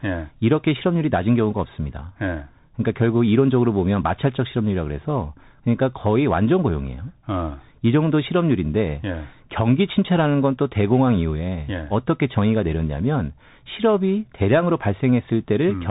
예. 이렇게 실업률이 낮은 경우가 없습니다. 예. 그러니까 결국 이론적으로 보면 마찰적 실업률이라 그래서 그러니까 거의 완전 고용이에요. 어. 이 정도 실업률인데 예. 경기 침체라는 건 또 대공황 이후에 예. 어떻게 정의가 내렸냐면 실업이 대량으로 발생했을 때를 음.